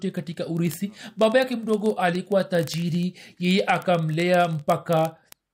katika urithi baba yake mdogo alikuwa tajiri yeye akamlea mpaka